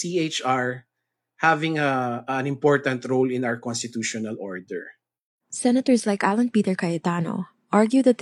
CHR having a, an important role in our constitutional order. Senators like Alan Peter Cayetano argue that